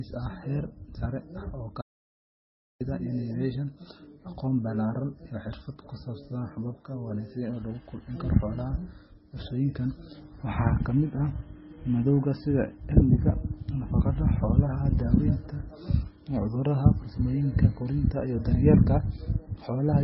heer sare ah oo ka ardayda inay yeeshaan aqoon ballaaran iyo xirfado ku saabsan hababka ugu wanaagsan ee lagu kobcin karo xoolaha. Koorsooyinkan waxaa ka mid ah maadooyin sida cilmiga nafaqada xoolaha, daaweynta cudurrada, farsamada korinta iyo daryeelka xoolaha,